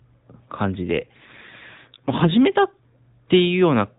感じで、まあ、始めたっていうようなこ